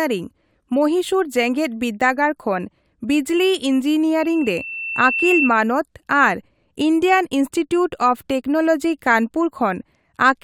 ᱢᱚᱦᱤᱥᱩᱨ ᱡᱮᱜᱮᱫ ᱵᱤᱨᱫᱟᱹᱜᱟᱲ ᱠᱷᱚᱱ ᱵᱤᱡᱽᱞᱤ ᱤᱧᱡᱤᱱᱤᱭᱟᱨᱤᱝ ᱨᱮ ᱟᱹᱠᱤᱞ ᱢᱟᱱᱚᱛ ᱟᱨ Indian institute of technology Kanpur ᱠᱷᱚᱱ